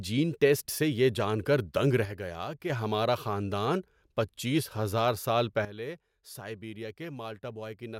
Jain test سے یہ جان کر دنگ رہ گیا کہ ہمارا خاندان پچیس ہزار سال پہلے سائبیریا کے مالٹا بوائے کی